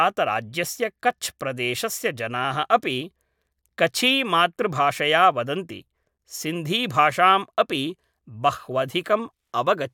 गुजरातराज्यस्य कच् प्रदेशस्य जनाः अपि कच्छीमातृभाषया वदन्ति, सिन्धीभाषाम् अपि बह्वधिकम्